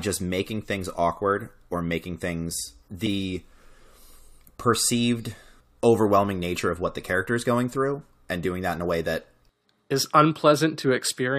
just making things awkward or making things the the perceived overwhelming nature of what the character is going through and doing that in a way that is unpleasant to experience.